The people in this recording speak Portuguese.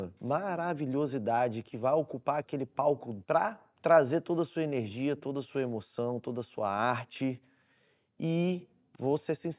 maravilhosidade que vai ocupar aquele palco para trazer toda a sua energia, toda a sua emoção, toda a sua arte. E vou ser sincero